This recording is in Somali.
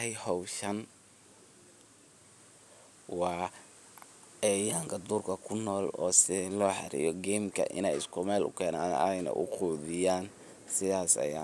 hoshan wa cayayanka durka kunol oo si loxareyo gemka inay isku mel ukenan aynah uqudiyan sidas ayan.